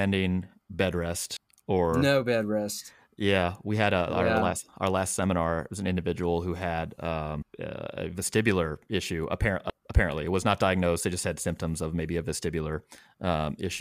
recommending bed rest or no bed rest. Yeah, we had a, our yeah. last our last seminar was an individual who had um, a vestibular issue. Apparent, apparently, it was not diagnosed. They just had symptoms of maybe a vestibular um, issue,